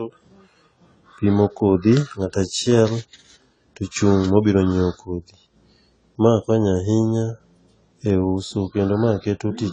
pimo kodhi ,ng'ato achiel to ochung' mobiro nyiewo kodhi. Ma konyo ahinya e uso kendo ma keto tich